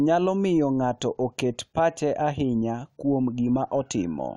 nyalo miyo ng'ato oket pache ahinya kuom gima otimo.